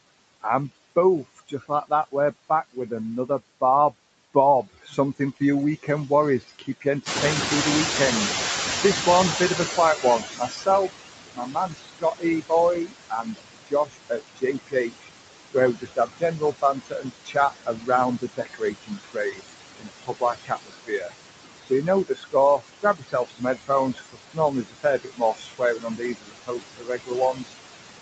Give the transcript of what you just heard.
And boof, just like that, we're back with another Bar Bob. Something for your weekend worries to keep you entertained through the weekend. This one, bit of a quiet one. Myself, my man Scotty Boy, and Josh at JPH, where we just have general banter and chat around the decorating trade in a pub like atmosphere. So you know the score. Grab yourself some headphones, because normally there's a fair bit more swearing on these as opposed to the regular ones.